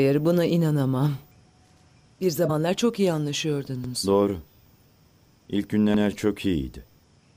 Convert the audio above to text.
Hayır buna inanamam. Bir zamanlar çok iyi anlaşıyordunuz. Doğru. İlk günler çok iyiydi.